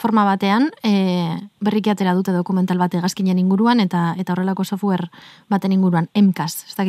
plataforma batean, e, berriki atera dute dokumental bate gaskinen inguruan eta eta horrelako software baten inguruan, MCAS, ez dakit